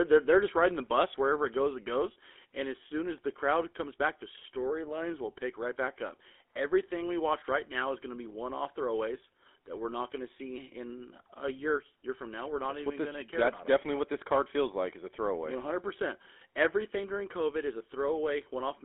they're they're just riding the bus wherever it goes, it goes. And as soon as the crowd comes back, the storylines will pick right back up. Everything we watch right now is going to be one-off throwaways that we're not going to see in a year year from now. We're not that's even going to care. That's definitely them. what this card feels like is a throwaway. One hundred percent. Everything during COVID is a throwaway one off